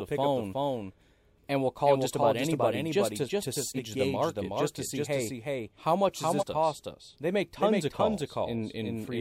pick up the phone and will call just about anybody just to, to, gauge the market, just to see, hey, how much is this us? They make tons of calls in, in free